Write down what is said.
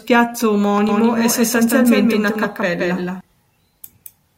spiazzo omonimo, è sostanzialmente una cappella.